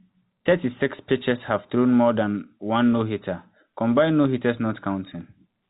Thirty-six pitchers have thrown more than one no-hitter, combined no-hitters not counting.